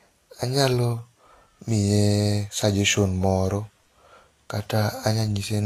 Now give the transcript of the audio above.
anyalo mie suggestion moro kata anyanyiseni